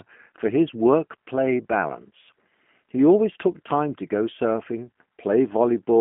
for his work play balance. He always took time to go surfing, play volleyball,